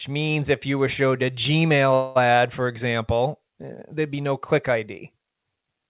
means if you were showed a Gmail ad, for example, eh, there'd be no click ID.